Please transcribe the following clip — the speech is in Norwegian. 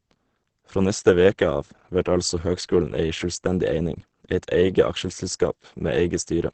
Frå neste veke av vert altså høgskulen ei sjølvstendig eining, eit eige aksjeselskap med eige styre.